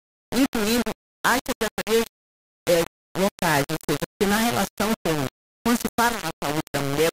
incluindo as secretarias é, locais, ou seja, porque na relação com. Quando se fala na saúde da mulher,